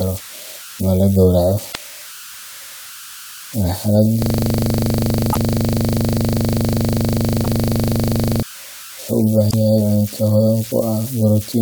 karo ama la gowraco. Marxaladda baahan yahay cunto hodan ku ah borotiin